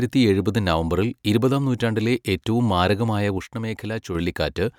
എഴുപത് നവംബറിൽ, ഇരുപതാം നൂറ്റാണ്ടിലെ ഏറ്റവും മാരകമായ ഉഷ്ണമേഖലാ ചുഴലിക്കാറ്റ്